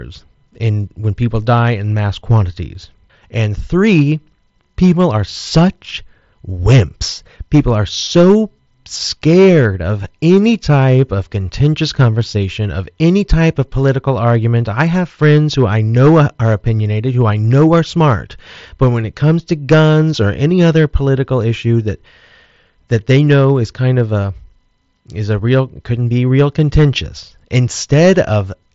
and when people die in mass quantities. And three, people are such wimps. People are so scared of any type of contentious conversation, of any type of political argument. I have friends who I know are opinionated, who I know are smart, but when it comes to guns or any other political issue that that they know is kind of a is a real couldn't be real contentious. Instead of